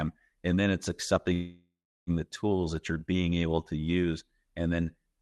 And then it's accepting the tools that you're being able to use and then